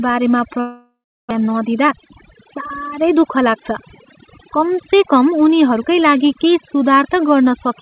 बारेमा नदिँदा साह्रै दुःख लाग्छ। कमसेकम उनीहरूकै लागि केही सुधार त गर्न